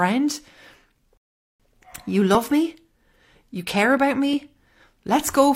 friend, you love me, you care about me. Let's go